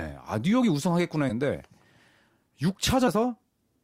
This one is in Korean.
네. 아 뉴욕이 우승하겠구나 했는데 6차전에서